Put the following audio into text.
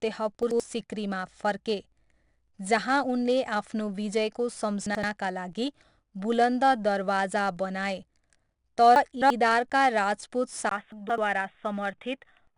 फतेहपुर सिकरीमा फर्के, जहाँ उनले आफ्नो विजयको सम्झनाका लागि बुलन्द दरवाजा बनाए, तर इदारका राजपूत शासकद्वारा समर्थित